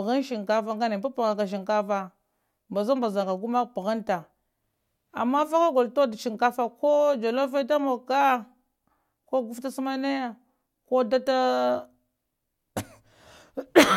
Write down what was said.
phan shankaffa nganede phanpaha shankaffa mba mbazaka gumak pahanta ammafa ka gollowo todd shankaffa kol jalowe e da monka koh guffa samade ko tate